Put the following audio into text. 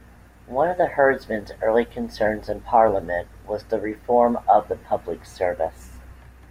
One of Herdman's early concerns in Parliament was the reform of the public service.